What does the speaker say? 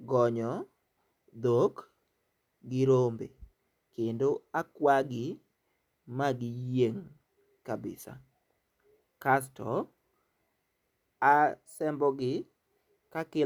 gonyo dhok gi rombe kendo akwagi magiyieng' kabisa kasto asembo gi ka